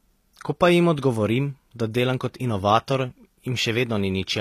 Ko pa jim odgovorim, da delam kot inovator, jim še vedno ni nič